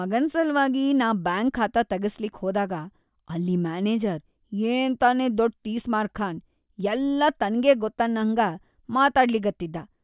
ಮಗನ್‌ ಸಲ್ವಾಗಿ ನಾ ಬ್ಯಾಂಕ್‌ ಖಾತಾ ತಗಸ್ಲಿಕ್ಕಿ ಹೋದಾಗ ಅಲ್ಲಿ ಮ್ಯಾನೇಜರ್‌ ಏನ್‌ ತಾನೇ ದೊಡ್‌ ತೀಸ್ಮಾರ್ಖಾನ್ ಯಲ್ಲಾ ತನ್ಗೇ ಗೊತ್ತನ್ನಹಂಗ ಮಾತಾಡ್ಲಿಗತ್ತಿದ್ದಾ